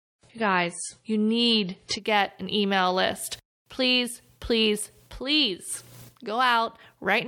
You guys, you need to get an email list. Please, please, please go out right